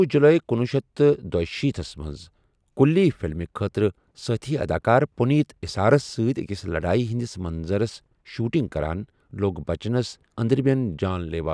جُلاے کُنوُہ شیتھ تہٕ دُشیٖتھ تھس منٛز، قُلی خٲطرٕسٲتھی اَداکار پُنیٖت اِسارس سۭتۍ أکِس لڑایہِ ہِنٛدِس منظَرس شوٗٹِنٛگ کَران، لو٘گ بَچنس أنٛدرَمن جان لیوا